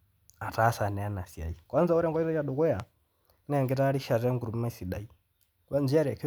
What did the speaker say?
ataasa naa ena siai, kwansa ore enkoitoi edukuya naa nkitaarishata enkurrumwa sidaim, naa inchere